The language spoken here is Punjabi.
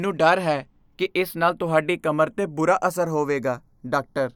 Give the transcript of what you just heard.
ਡਰ ਹੈ ਕੀ ਇਸ ਨਾਲ ਤੁਹਾਡੀ ਕਮਰ 'ਤੇ ਬੁਰਾ ਅਸਰ ਹੋਵੇਗਾ ਡਾਕਟਰ